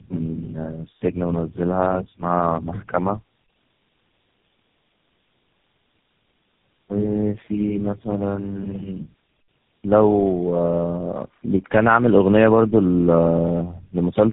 من آه، السجن ونزلها اسمها محكمة وفي مثلا لو آه بي- كان عامل أغنية برضو ل- آه، لمسلسل